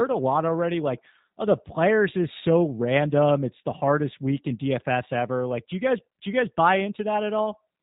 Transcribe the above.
a lot already like oh the players is so random. It's the hardest week in DFS ever. Like do you guys do you guys buy into that at all?